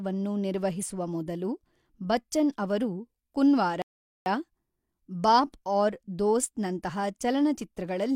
ಪಾತ್ರವನ್ನು ನಿರ್ವಹಿಸುವ ಮೊದಲು, ಬಚ್ಚನ್ ಅವರು ಕುನ್ವಾರ, ಬಾಪ್ ಮತ್ತು ದೋಸ್ತ್ ನಂತಹ ಚಲನಚಿತ್ರಗಳಲ್ಲಿ